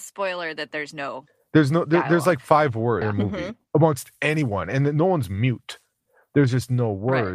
spoiler that there's no There's no there, there's like five words yeah. movie. Mm-hmm amongst anyone and no one's mute there's just no words.